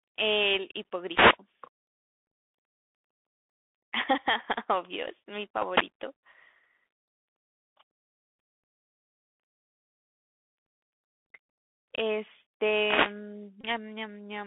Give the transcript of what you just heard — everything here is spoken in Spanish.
El hipogrifo. Obvio, es mi favorito. Este, mm, ñam, ñam, ñam.